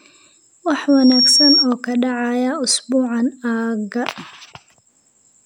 wax wanaagsan oo ka dhacaya isbuucaan aagga